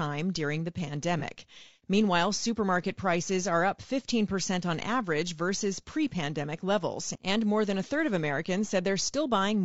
time during the pandemic. Meanwhile, supermarket prices are up 15% on average versus pre pandemic levels, and more than a third of Americans said they're still buying